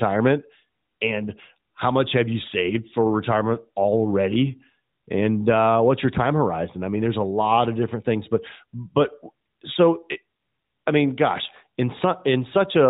retirement? And how much have you saved for retirement already? and uh, what's your time horizon? I mean, there's a lot of different things, but but so I mean, gosh, in su- in such